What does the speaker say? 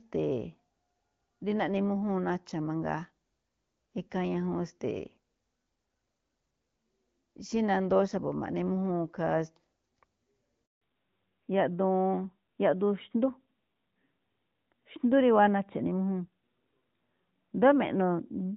esteeꞌ rí naꞌne mújúun nacha̱ mangaa, ikhaa ñajuun esteeꞌ, xí nandoo xa̱bo̱ ma̱ꞌne mújúun ikhaa, yaꞌduun, yaꞌduun xndú. Xndú rí i̱wa̱á nacha̱ eꞌne mújúun. I̱ndo̱ó me̱ꞌno̱